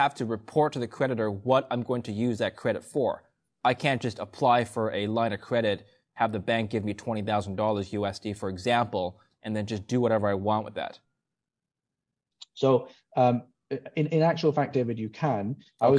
have to report to the creditor what I'm going to use that credit for. I can't just apply for a line of credit, have the bank give me twenty thousand dollars USD, for example, and then just do whatever I want with that. So um, in, in actual fact, David, you can. I okay. was